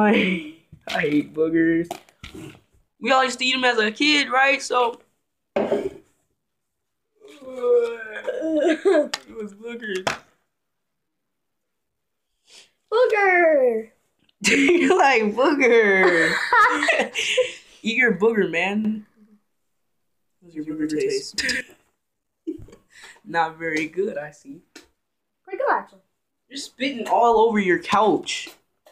kind. I hate boogers. We all used to eat them as a kid, right? So. it was boogers. Booger! you like booger! Eat your booger, man. How's your booger taste? Not very good, I see. Pretty good, actually. You're spitting all over your couch.